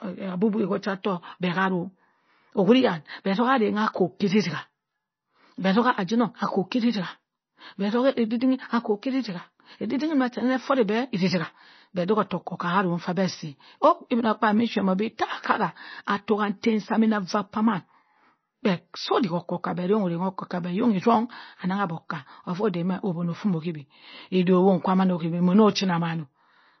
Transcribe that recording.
ha arong owuriyan beh togha okop ketiha beh toha ajonen akop titah edidiho mache nufa owure beh idigha beh udo oko ka heron fah beh ma aso obin o kpabi mo shimoh obo akara atok kham amina ava pa man beh usio udik okako beh yoho etom cho won kwam ohewi na man oh